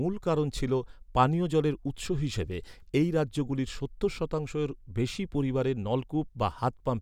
মূল কারণ ছিল, পানীয় জলের উৎস হিসাবে, এই রাজ্যগুলির সত্তর শতাংশের বেশি পরিবারের নলকূপ বা হাত পাম্পের